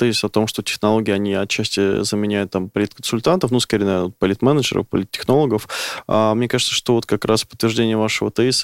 тезис о том, что технологии, они отчасти заменяют там политконсультантов, ну, скорее, наверное, политменеджеров, политтехнологов. А, мне кажется, что вот как раз подтверждение вашего тезиса,